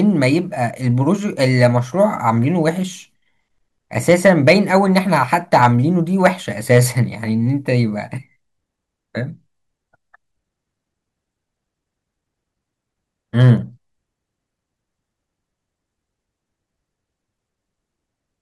من ما يبقى البروج المشروع عاملينه وحش أساسا باين أوي إن إحنا حتى عاملينه دي وحشة أساسا يعني إن أنت يبقى فاهم؟